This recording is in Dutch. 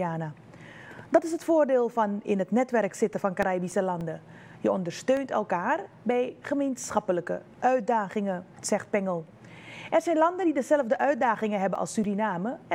Guyana. Dat is het voordeel van in het netwerk zitten van Caribische landen. Je ondersteunt elkaar bij gemeenschappelijke uitdagingen, zegt Pengel. Er zijn landen die dezelfde uitdagingen hebben als Suriname en